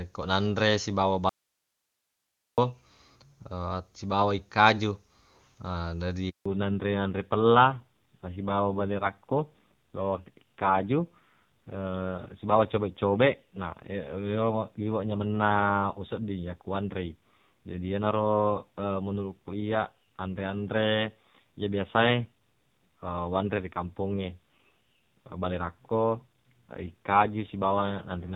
narekko nanre sibawa rakko sibawa ikkaju na jadi ku nanre-nanre pella nasibawa bale rakko sibawa ikkaju sibawa cobeq-cobeq na ye- yero liweq nyamenna usedding yakku wanrei jadi yenaro menuruq ku iyya anre-anre ye biasae wanre ri kampongnge bale rakko ikkaju sibawa nanre-nanre